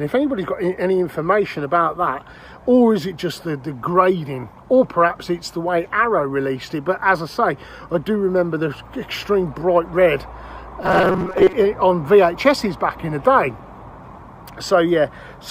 If anybody's got any information about that, or is it just the, the grading? Or perhaps it's the way Arrow released it. But as I say, I do remember the extreme bright red um, it, it, on VHSs back in the day. So yeah,